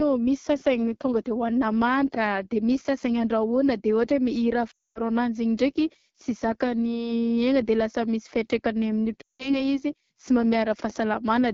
misy sasagny tonga de hoanina manta de misy sasagny andrahoagna de ôtra hoe mi- i raha ananjy igny ndraiky tsy zakan'ny aigna de lasa misy fiatraikany amin'ny izy sy manome ara-pahasalamana